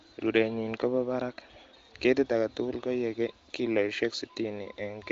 Rurenyin kobo barak. Ketit agetugul koiye kiloisiek sitini en